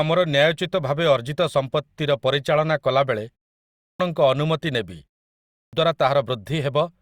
ଆମର ନ୍ୟାୟୋଚିତ ଭାବେ ଅର୍ଜିତ ସମ୍ପତ୍ତିର ପରିଚାଳନା କଲାବେଳେ ଆପଣଙ୍କ ଅନୁମତି ନେବି, ଯଦ୍ୱାରା ତାହାର ବୃଦ୍ଧି ହେବ